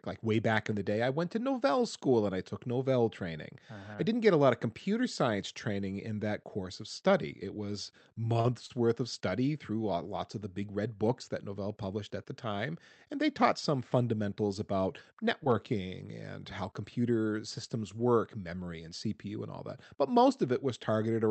like way back in the day i went to novell school and i took novell training uh-huh. i didn't get a lot of computer science training in that course of study it was months worth of study through lots of the big red books that novell published at the time and they taught some fundamentals about networking and how computer systems work memory and cpu and all that but most of it was targeted